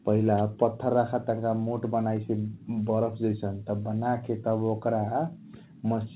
पहिला पथर रखा तनका मोट बनाइसइ बरफ जैसन त बनाके। तब ओकरा